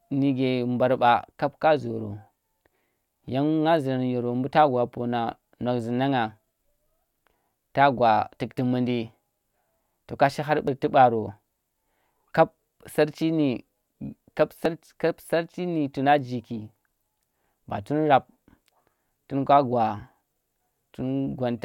nike mbarɓa kab ka zoro yan nga zirang yoro mbu ta gwa pona nozzhi nanga ta gwa tukti mundi toka shi har burti ɓaro kap sarchi nyi kap sar- kap sarchi nyi tune jiki ba tun rab tunka gwa tun gwa